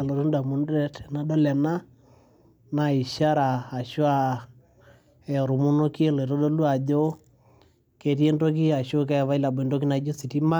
nalotu indamunot tenadol ena, naa ishara arashuu aa olmonekie otodolu ajo ketii entoki arashu kaa available ositima,